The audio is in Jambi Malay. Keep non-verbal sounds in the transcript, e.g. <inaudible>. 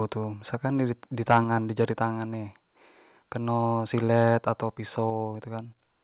tu, misalkan dio tu di di tangan jari tangan ni keno silet atau piso, <unintelligible>